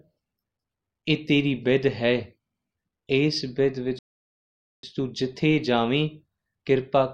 ਇਹ ਤੇਰੀ ਬਿਦ ਹੈ ਇਸ ਬਿਦ ਵਿੱਚ ਤੂੰ ਜਿੱਥੇ ਜਾਵੇਂ ਕਿਰਪਾ